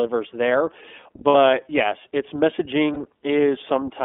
delivers there. But yes, its messaging is sometimes